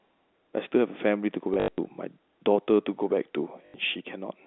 I still family to go back to my daughter to go back to and she cannot